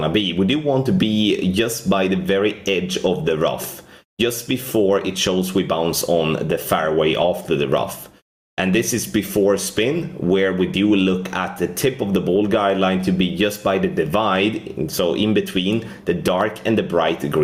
to be. We do want to be just by the very edge of the rough just before it shows we bounce on the fairway after the rough. And this is before spin, where we do look at the tip of the ball guideline to be just by the divide, so in between the dark and the bright green